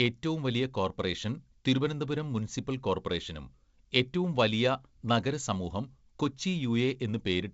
ഏറ്റവും വലിയ corporation Thiruvananthapuram municipal കോർപ്പറേഷനും ഏറ്റവും വലിയ നഗരസമൂഹം കൊച്ചി യുഎ എന്ന്